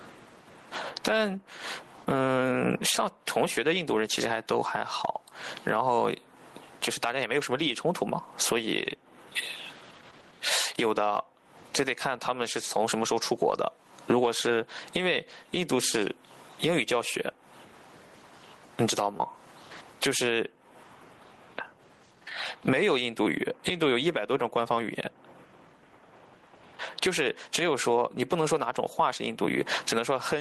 但嗯，上同学的印度人其实还都还好，然后就是大家也没有什么利益冲突嘛，所以有的这得看他们是从什么时候出国的。如果是因为印度是英语教学，你知道吗？就是没有印度语，印度有一百多种官方语言，就是只有说你不能说哪种话是印度语，只能说